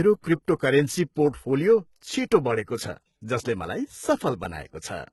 मेरो cryptocurrency portfolio छिटो बढेको छ जसले मलाई सफल बनाएको छ।